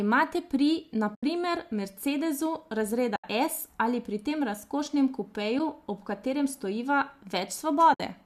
imate pri, na primer, mercedesu razreda S ali pri tem razkošnem kupeju, ob katerem stojiva, več svobode?